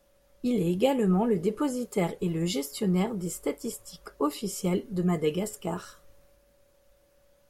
Il est également le dépositaire et le gestionnaire des statistiques officielles de Madagascar.